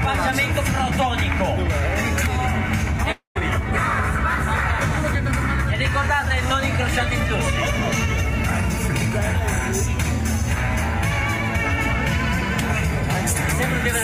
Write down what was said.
Equipaggiamento protonico. È lui. E ricordate non incrociate i flussi. Sembra di aver